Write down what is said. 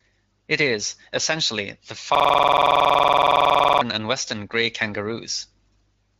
It is, essentially, the far-northern eastern and western grey kangaroos.